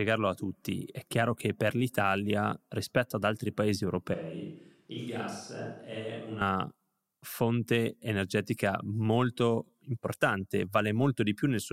spiegarlo a tutti, è chiaro che per l'Italia, rispetto ad altri paesi europei, il gas è una fonte energetica molto importante, vale molto di più nel suo